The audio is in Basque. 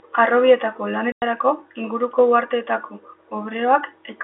Harrobietako lanetarako inguruko uharteetako obreroak